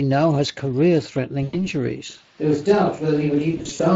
now has career threatening injuries. There was doubt whether he would even start